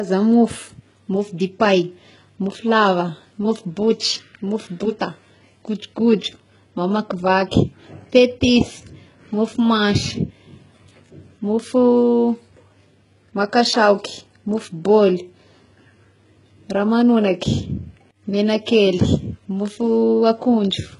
Karaza mofo: mofo dipay, mofo lava, mofo botry, mofo bota, godrogodro, mamakivaky, petisy, mofo mansy, mofo makasaoky, mofo bôly, ramanonaky, menakely, mofo akondro.